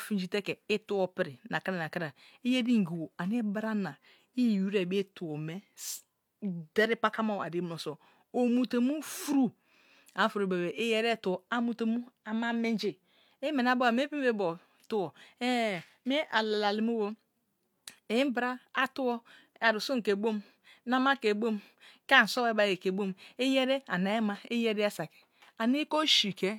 firnjo te ke itno pri nakra nakra iyeri ingres ane bra na nyi wiré be tuo me deri pakamai munosо̱ omute mu furu ani ofori be̱be̱ i etebo tub amu te mu ama menyi, meni abeba mie pem-be bo tuo mi alalimebo in bra atubo aru su̱n ke bom nama the bom lae ani so bai āyi ke bom iyeri ane ayi ma iyernya saki, ane tko si̱ ke